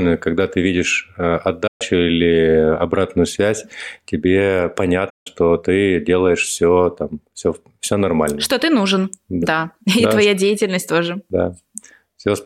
когда ты видишь э, отдачу или обратную связь, тебе понятно, что ты делаешь все там, все, все нормально. Что ты нужен, да. да. И да, твоя деятельность тоже. Да. Все,